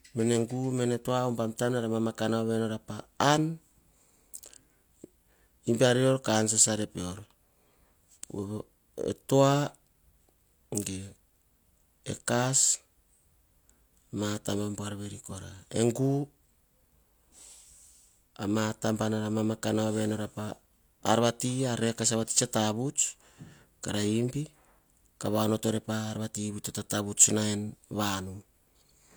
e gu. E tua, ubam taim nara mamakana ove. Nora an, imbi ar ka an sasare peor, tua ge kas ma taba buar verokara verokara egu mamakana ove nor ah ma ar rekesa tsa tavuts. Va onotoer pah ar vati vui to tatavuts na en vanu.